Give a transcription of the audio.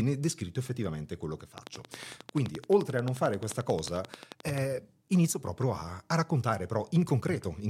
viene descritto effettivamente effettivamente quello che faccio. Quindi, oltre a non fare questa cosa, eh, inizio proprio a, a, raccontare però in concreto, in